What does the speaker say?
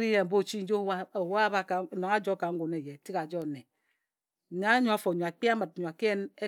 ri ye mba ochi nji nong nji a bha nong tik a joe ka ngun eye tik a joe nne. Nne anyo afo nyo a kpi amǝt nyo a ki yen